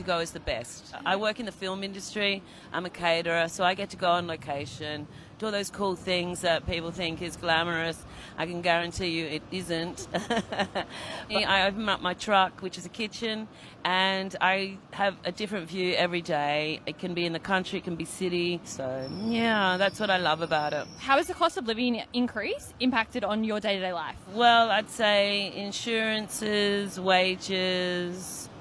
to go is the best. I work in the film industry, I'm a caterer, so I get to go on location, do all those cool things that people think is glamorous. I can guarantee you it isn't. I open up my truck, which is a kitchen, and I have a different view every day. It can be in the country, it can be city. So, yeah, that's what I love about it. How has the cost of living increase impacted on your day to day life? Well, I'd say insurance insurances, wages,